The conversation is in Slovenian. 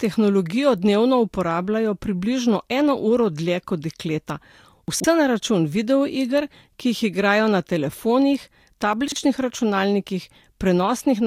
tehnologijo dnevno uporabljajo približno eno uro dlje kot dekleta, vse na račun videoiger, ki jih igrajo na telefonih, tabličnih računalnikih, prenosnih